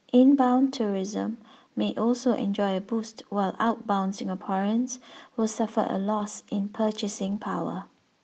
inbound tourism may also enjoy a boost while outbound Singaporeans will suffer a loss in purchasing power